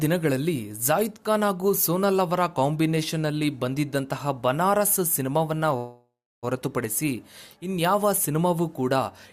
ದಿನಗಳಲ್ಲಿ ಜಾಯಿದ್ ಖಾನ್ ಹಾಗೂ ಸೋನಲ್ ಅವರ ಕಾಂಬಿನೇಷನ್ ಅಲ್ಲಿ ಬಂದಿದ್ದಂತಹ ಬನಾರಸ್ ಸಿನಿಮಾವನ್ನ ಹೊರತುಪಡಿಸಿ ಇನ್ಯಾವ ಸಿನಿಮಾವು ಕೂಡ